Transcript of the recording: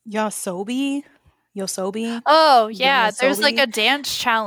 Yasobi. YOASOBI. Oh yeah, YOASOBI. there's like a dance challenge